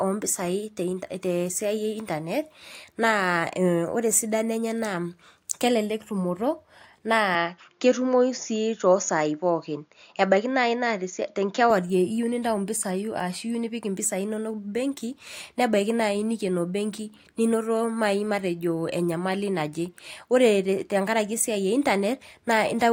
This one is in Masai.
oo impisai tesiaia ee internrt naa oore esidano eenye naa kelelek tumoto, naa ketumou sii too saai pooki. Ebaiki naaji naa tenkewarie iyieu nintau araki nipik impisai inonok embenki, nebaiki naaji neikeno embenki ninoto naaji matejo enyamali naaje. Oore tenkaraki embaye e internrt naa inatu